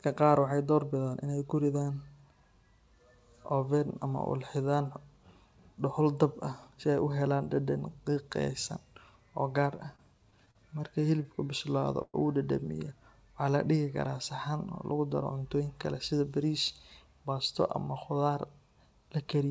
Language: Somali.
qaar waxay door bidaan inay ku ridan oven ama ulxidhaan dhuxul dab ah si ay u helaan dhadhan qiiqaysan oo gaar ah. Marka hilibku bislaado oo uu dhadhamiya, waxaa la dhigi karaa saxan oo lagu daro cuntooyin kale sida bariis, baasto ama khudaar la kariyey